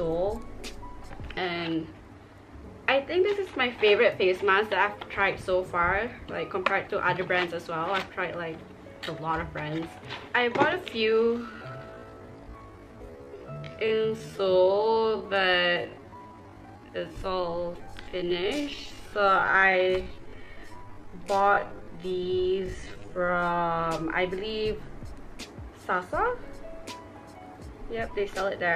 Seoul. And I think this is my favorite face mask that I've tried so far. Like compared to other brands as well. I've tried like a lot of brands. I bought a few in Seoul but it's all finished. So I bought these from, I believe, Sasa? Yep, they sell it